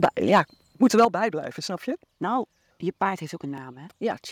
bij, ja, moet er wel bij blijven, snap je? Nou, je paard heeft ook een naam, hè? Ja,